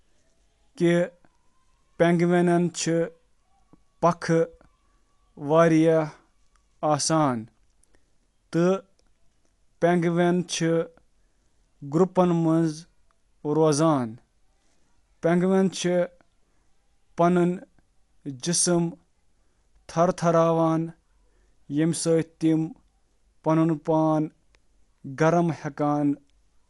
آسان تاکہ تمن گرم تھاونس منز مدد